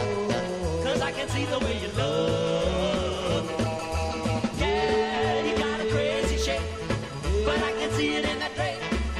Cause I can see the way you look. Yeah, you got a crazy shape, but I can see it in that drape.